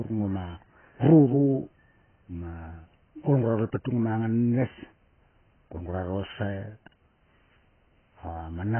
Ngoma roro. ngma kol nguaro ipetuk ngama ngannes. kol ngroaro sai. Va a